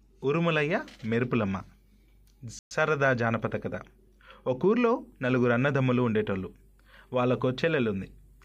ఉరుములయ్య మెరుపులమ్మ సరదా జానపద కథ ఒక ఊర్లో నలుగురు అన్నదమ్ములు ఉండేటోళ్ళు వాళ్ళకు చెల్లెలుంది